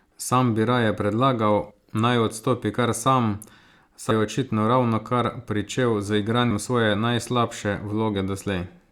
Sam bi raje predlagal, naj odstopi kar sam, saj je očitno ravnokar pričel z igranjem svoje najslabše vloge doslej!